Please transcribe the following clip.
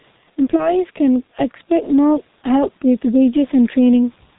employees can expect more help with wages and training